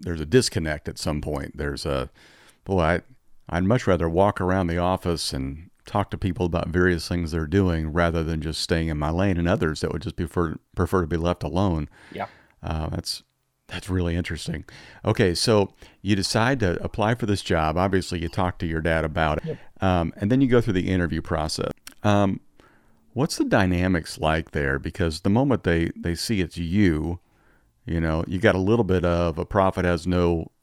there's a disconnect at some point. There's a boy, I, I'd much rather walk around the office and talk to people about various things they're doing rather than just staying in my lane and others that would just prefer prefer to be left alone. Yeah, uh, that's that's really interesting. Okay, so you decide to apply for this job. Obviously, you talk to your dad about yep. um, and then you go through the interview process. Um, what's the dynamics like there? Because the moment they they see it's you, you know, you got a little bit of a prophet has no